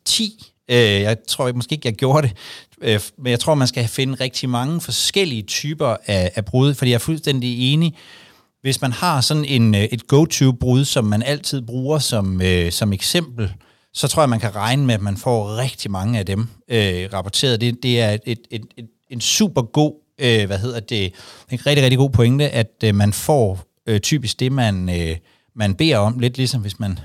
10 Øh, jeg tror måske ikke, jeg gjorde det, øh, men jeg tror, man skal finde rigtig mange forskellige typer af, af brud, fordi jeg er fuldstændig enig. Hvis man har sådan en, øh, et go-to-brud, som man altid bruger som, øh, som eksempel, så tror jeg, man kan regne med, at man får rigtig mange af dem øh, rapporteret. Det, det er et, et, et, en super god øh, hvad hedder det, en rigtig, rigtig god pointe, at øh, man får øh, typisk det, man, øh, man beder om, lidt ligesom hvis man